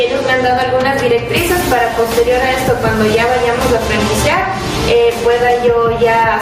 ellos me han dado algunas directrices para posterior a esto, cuando ya vayamos a franquiciar, eh, pueda yo ya